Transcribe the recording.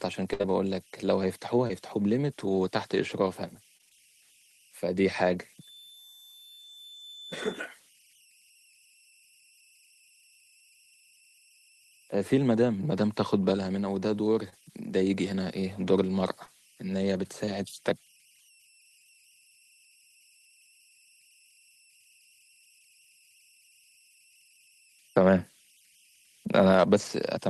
عشان كده بقول لك لو هيفتحوه هيفتحوه بليمت وتحت اشراف انا فدي حاجه آه، في المدام المدام تاخد بالها منها وده دور ده يجي هنا ايه دور المراه ان هي بتساعد في التك... تمام انا بس اتمنى